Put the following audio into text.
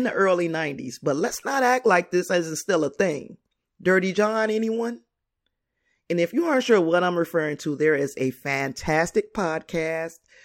the early 90s, but let's not act like this isn't still a thing. Dirty John, anyone? And if you aren't sure what I'm referring to, there is a fantastic podcast,